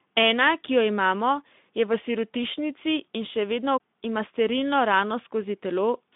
Ena, ki jo imamo, je v sirotišnici in še vedno ima sterilno rano skozi telo,